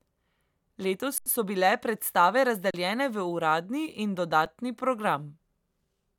Letos so bile predstave razdeljene v uradni in dodatni program.